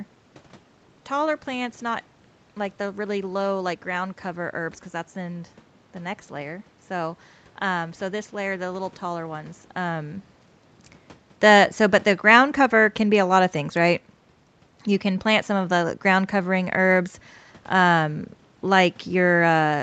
taller plants, not like the really low, like ground cover herbs, because that's in the next layer. So, um, so this layer, the little taller ones, um, the so but the ground cover can be a lot of things, right? You can plant some of the ground covering herbs um like your uh